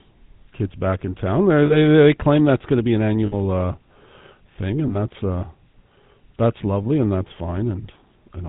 kids back in town. They they they claim that's going to be an annual uh, thing, and that's uh, that's lovely and that's fine, and and